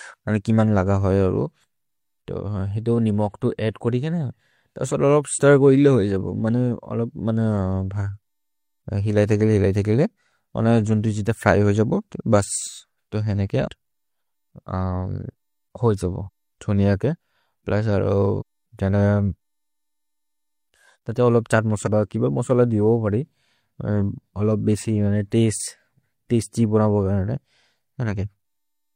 कनि कीमन् लग होय हो। हेदो निमक् तो अद्द् कोदि केने। तस लोलो स्तिर् गो हिले होइ जबु। मने अल भ। हिले तेकेले, हिले तेकेले। मने जुन्तु जित फ्र्य् होइ जबु। भस्। तो हेने के ओमेलेत्ते होइ जबु। थोनिअ के। प्लै सरो। जन। तते अल छत् मसल भगि। मसल दि हो भदि। अल बेसि मने तस्ते। तस्त्य् पुरम् भगि हेने। And again.